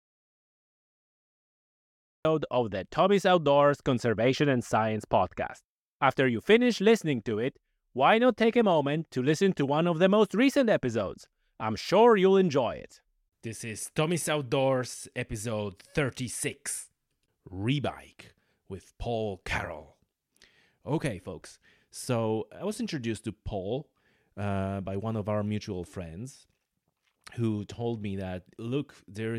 episode of the Tommy's Outdoors Conservation and Science podcast. After you finish listening to it, why not take a moment to listen to one of the most recent episodes? I'm sure you'll enjoy it. This is Tommy's Outdoors episode 36 Rebike with Paul Carroll. Okay, folks, so I was introduced to Paul uh, by one of our mutual friends who told me that look, there